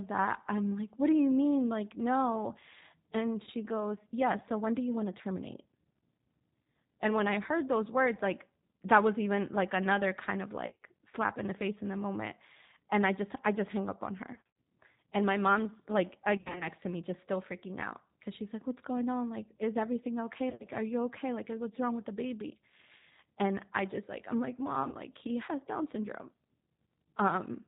that i'm like what do you mean like no and she goes yeah so when do you want to terminate and when i heard those words like that was even like another kind of like slap in the face in the moment and i just i just hang up on her and my mom's like again next to me just still freaking out because she's like what's going on like is everything okay like are you okay like uh, what's wrong with the baby and i just like i'm like mom like he has down syndrome um